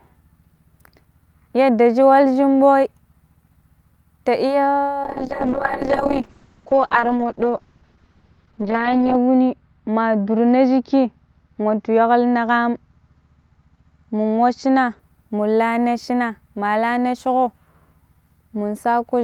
yadda ci waljin bwei ta iya chaɗu ar chauwi ko ar moɗɗo chaan ya vunii ma durna chikki wattu yaklina ƙo̱ aam mun waccina mun la̱ neccina ma la̱ necciƙao mu sako